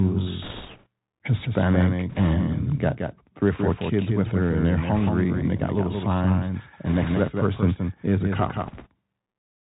who's Hispanic and got three or four kids with her, and they're hungry and they got little signs. And next to that person is a cop